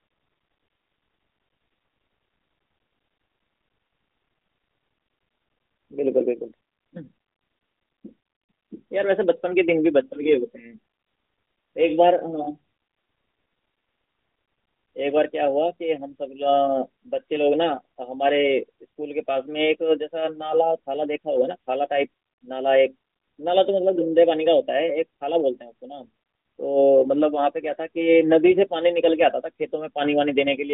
बिल्कुल बिल्कुल हम्म, यार वैसे बचपन के दिन भी बचपन के होते हैं एक बार हाँ एक बार क्या हुआ कि हम सब लोग- बच्चे लोग ना हमारे स्कूल के पास में एक जैसा नाला थाला देखा होगा ना थाला टाइप नाला एक नाला तो मतलब गंदे पानी का होता है एक थाला बोलते हैं उसको ना हम तो मतलब वहां पे क्या था कि नदी से पानी निकल के आता था खेतों में पानी वानी देने के लिए